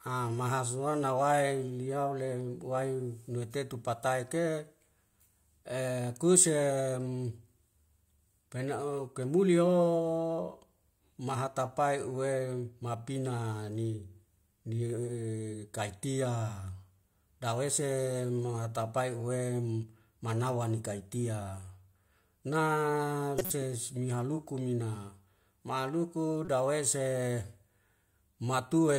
A mahasuana wae liao le mwain nwi tetu patae ke e kuse em pena'o kaimuli o mahatapae uwem mapina ni ni kaitia dawese mo hatapae uwem manawa ni kaitia. na huses mi haluku mina maluku dawese matue